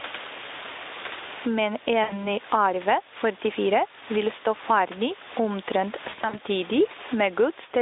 Men en ny RV 44 vil stå ferdig omtrent samtidig med